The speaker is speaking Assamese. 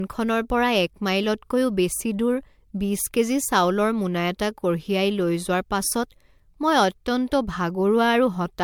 দোকানখনৰ পৰা এক মাইলতকৈও বেছি দূৰ বিছ কেজি চাউলৰ মোনা এটা কঢ়িয়াই লৈ যোৱাৰ পাছত মই অত্যন্ত ভাগৰুৱা আৰু হতাশ